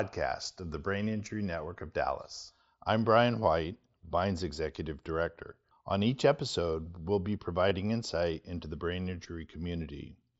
podcast of the Brain Injury Network of Dallas. I'm Brian White, Bind's executive director. On each episode, we'll be providing insight into the brain injury community.